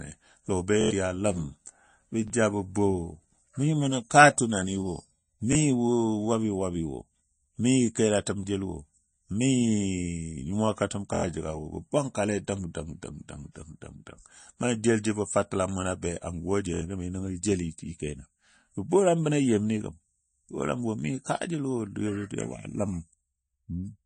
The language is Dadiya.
lɔbeti a ləm bə ja bə bo mi mou nən kaa tunaniwo mi wo wabɨ wabɨ wo, mi kəlatəm jel wo, mi nyuwakatəm kaa jiga wo. Bə wangkale dəng dəng dəng dəng dəng dəng dəng nan jel jəbɔ fatəlam munɔ a be anguwa jeno gəmi nəngɔ jə jeli shike nan bə bolam bən a yemni gəm, bolam wo mi kaajəl wo ga ləm